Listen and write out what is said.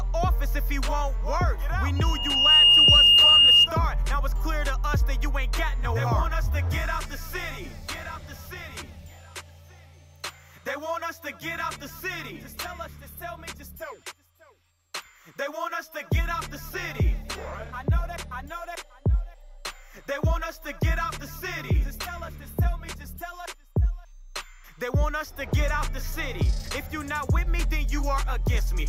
office if he won't work. want us to get out the city. Just tell us, just tell me, just tell They want us to get out the city. I know that, I know that, I know that. They want us to get out the city. Just tell us, just tell me, just tell us. They want us to get out the city. If you're not with me, then you are against me.